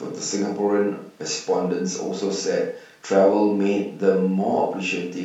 of the Singaporean respondents also said travel made them more appreciative